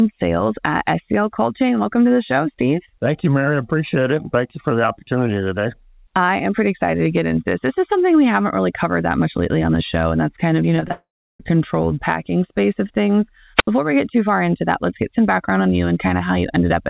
and Sales at SCL Cold Chain. Welcome to the show, Steve. Thank you, Mary. Appreciate it. Thank you for the opportunity today. I am pretty excited to get into this. This is something we haven't really covered that much lately on the show, and that's kind of, you know, that controlled packing space of things. Before we get too far into that, let's get some background on you and kind of how you ended up